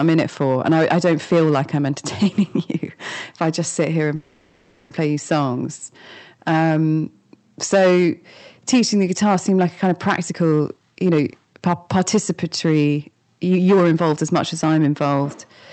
I'm in it for. And I, I don't feel like I'm entertaining you if I just sit here and play you songs. Um, so teaching the guitar seemed like a kind of practical, you know, participatory you, are involved as much as I'm involved.